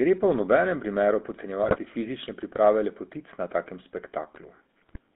gre pa v nobenem primeru podcenjevati fizične priprave lepotic na takem spektaklu.